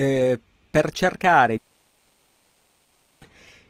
eh, per cercare